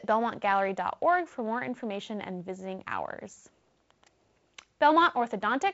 belmontgallery.org for more information and visiting hours. Belmont Orthodontics